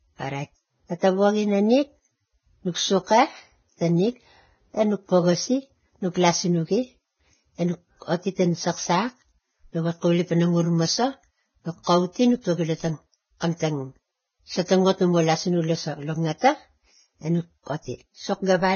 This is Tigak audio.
nuk suxa ta nik enuk pogosi nuk lasinuki enuk xauti nuk tuaki lo tang xam tang sotangot numo lasinuki lo ta ngata enuk oti sux gavani